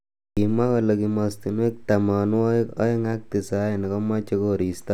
Kimwa kole kimostonwek tamanwagik aeng ak tisaini komeche kosirto